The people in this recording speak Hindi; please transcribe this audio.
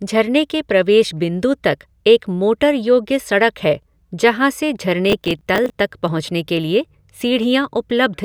झरने के प्रवेश बिन्दु तक एक मोटर योग्य सड़क है, जहाँ से झरने के तल तक पहुँचने के लिए सीढ़ियाँ उपलब्ध